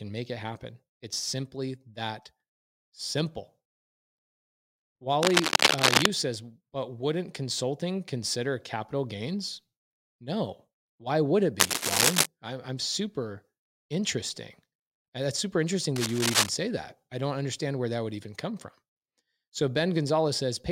can make it happen. It's simply that simple. Wally uh, you says, but wouldn't consulting consider capital gains? No. Why would it be, Wally? I, I'm super interesting. And that's super interesting that you would even say that. I don't understand where that would even come from. So Ben Gonzalez says